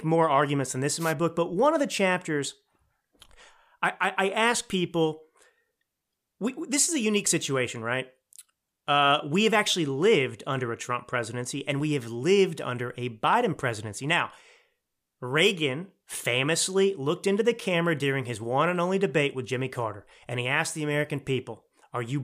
more arguments than this in my book, but one of the chapters, I, I, I ask people, we, this is a unique situation, right? Uh, we have actually lived under a Trump presidency and we have lived under a Biden presidency. Now, Reagan famously looked into the camera during his one and only debate with Jimmy Carter, and he asked the American people, Are you